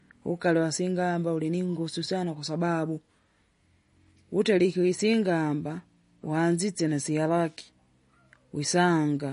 ugale wasingamba uliningusu sana kwasababu, wuterike isingamba, wanzize nasyalaki, wisanga,